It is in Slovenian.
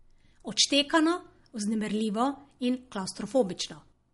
Odštekano, vznemirljivo in klavstrofobično.